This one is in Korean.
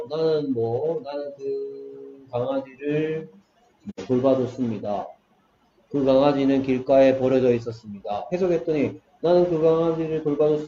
나는 뭐 나는 그 강아지를 뭐 돌봐줬습니다. 그 강아지는 길가에 버려져 있었습니다. 해석했더니 나는 그 강아지를